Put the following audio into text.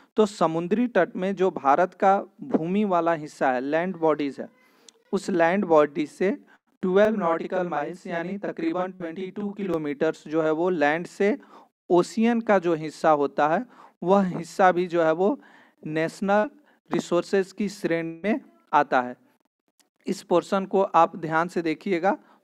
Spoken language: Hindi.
तो समुद्री तट में जो भारत का भूमि वाला हिस्सा है लैंड बॉडीज़ है उस लैंड बॉडी से 12 नॉटिकल माइल्स यानी तकरीबन 22 किलोमीटर्स जो है वो लैंड से ओशियन का जो हिस्सा होता है वह हिस्सा भी जो है वो नेशनल रिसोर्सेज की श्रेणी आता है इस पोर्शन को आप ध्यान से देखिएगा